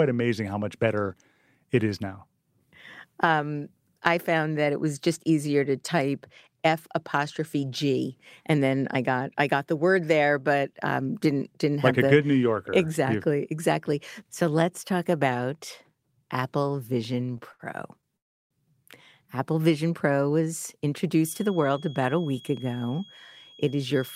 amazing how much better it is now. Um, I found that it was just easier to type F apostrophe G, and then I got I got the word there, but um, didn't didn't have like a the, good New Yorker. Exactly, You've... exactly. So let's talk about Apple Vision Pro. Apple Vision Pro was introduced to the world about a week ago. It is your first